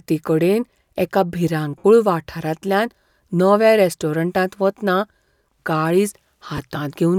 रातीकडेन एका भिरांकूळ वाठारांतल्यान नव्या रेस्टॉरंटांत वतना काळीज हातांत घेवन